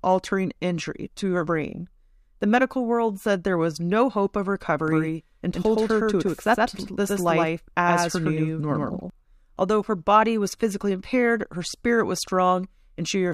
altering injury to her brain. The medical world said there was no hope of recovery and told her to accept this life as her new normal. Although her body was physically impaired, her spirit was strong, and she